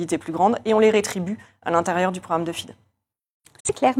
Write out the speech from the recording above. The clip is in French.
plus grande et on les rétribue à l'intérieur du programme de FID. C'est clair,